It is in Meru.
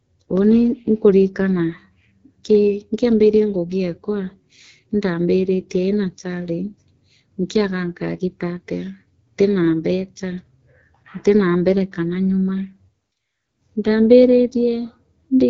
auni inkurikana kii nkiaanbiria ngugiekwa indaambirire iina challenge nkiagaa ngagitaatia ntira mbecha ntina mbire kana nyumo ndaambiririe